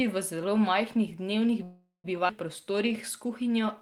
v zelo majhnih dnevnih bivalnih prostorih s kuhinjo